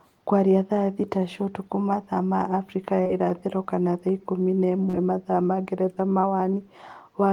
Kwaarĩ thaa thita cia ũtũkũ mathaa ma Abirika ya irathiro kana thaa ikumi na imwe mathaa ma Ngeretha mwaini wa